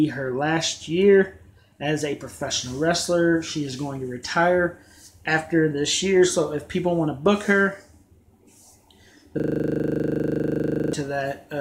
her last year as a professional wrestler. She is going to retire after this year. So if people want to book her, the to that